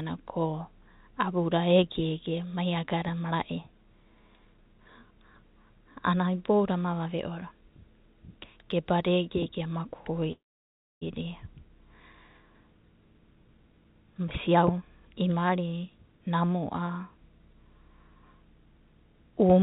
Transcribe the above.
ko abuda egege mai agada mara'i ana ibouda ama vave'oda. Gebada egege ama koida siau, imari, namua'a,